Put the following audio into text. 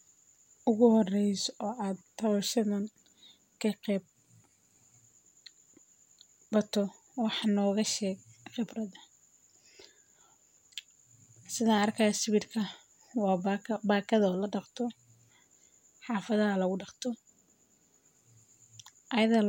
ugo horayso ad tawayshadan kakeebkato wax nooga sheeg qibrad. Sida arkaya sawirka waa baaka. Baakada la dhagto xaafada lagu dhagto aad